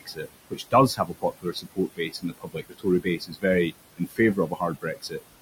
Brexit, which does have a popular support base in the public. The Tory base is very in favour of a hard Brexit.